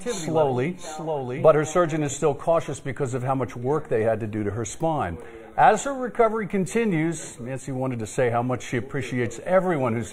activity level slowly but her surgeon is still cautious because of how much work they had to do to her spine. As her recovery continues, Nancy wanted to say how much she appreciates everyone who